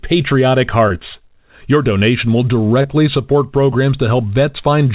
Patriotic Hearts. Your donation will directly support programs to help vets find